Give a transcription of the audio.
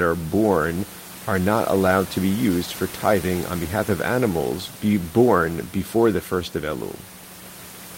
are born are not allowed to be used for tithing on behalf of animals be born before the first of Elul.